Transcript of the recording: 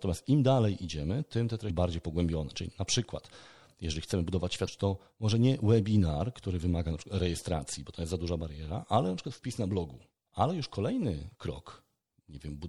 natomiast im dalej idziemy, tym te treści bardziej pogłębione. Czyli na przykład, jeżeli chcemy budować świadomość, to może nie webinar, który wymaga na przykład rejestracji, bo to jest za duża bariera, ale na przykład wpis na blogu. Ale już kolejny krok, nie wiem,